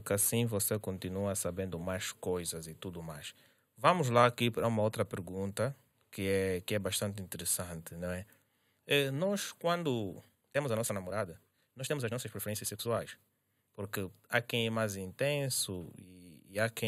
assim você continua sabendo mais coisas e tudo mais. Vamos lá aqui para uma outra pergunta que é, que é bastante interessante, não é? Eh, nós, quando temos a nossa namorada, nós temos as nossas preferências sexuais. Porque há quem é mais intenso e, e há quem